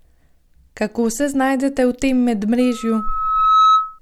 Kako se znajdete v tem medmrežju?